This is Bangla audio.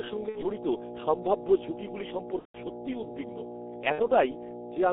সঙ্গে জড়িত সম্ভাব্য ঝুঁকিগুলি সম্পর্কে সত্যিই উদ্বিগ্ন, এতটাই যে